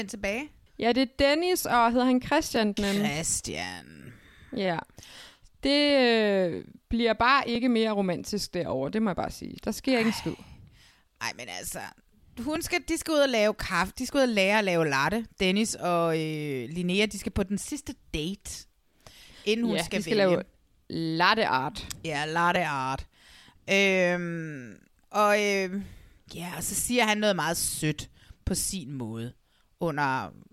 tilbage. Ja, det er Dennis, og hedder han Christian? Den Christian. Ja. Det øh, bliver bare ikke mere romantisk derovre, det må jeg bare sige. Der sker ikke en skid. Nej, men altså, hun skal, de skal ud og lave kaffe. De skal ud og lære at lave latte. Dennis og øh, Linnea, de skal på den sidste date, inden hun ja, skal, de skal vælge. lave latte art. Ja, latte art. Øhm, og øh, ja, og så siger han noget meget sødt på sin måde under